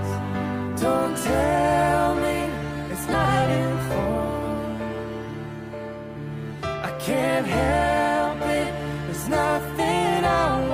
fighting for. I can't help it, there's nothing I